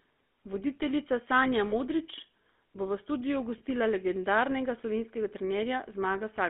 Voditeljica Sanja Modrić bo v studiu gostila legendarnega slovenskega trenerja Zmaga